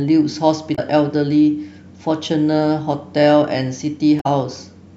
Luke's Hospital the Elderly Fortuna Hotel and City House